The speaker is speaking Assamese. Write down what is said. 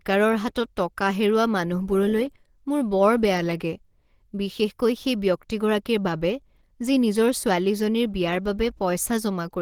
হেকাৰৰ হাতত টকা হেৰুওৱা মানুহবোৰলৈ মোৰ বৰ বেয়া লাগে বিশেষকৈ সেই ব্যক্তিগৰাকীৰ বাবে যি নিজৰ ছোৱালীজনীৰ বিয়াৰ বাবে পইচা জমা